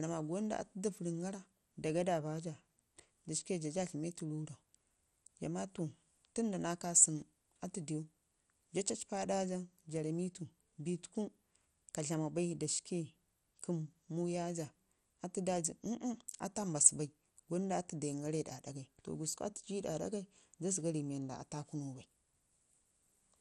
ram ma, gonda atu da vərren gara da gaadawaja da shijaa jaa. dlametu rurrau jaama to tənda na kasumu atu dew vaa cacepu aɗa jaa, jaa ramitu bitku ka dlama ɓai ɗa shike kəm muwiya jaa. atu ma, um- um atu a dumu gu bai gwanda atu dayingara ii ɗa ɗagai to gusku jii, ɗa ɗagai jaa zəga rrik atu aa kunu bai.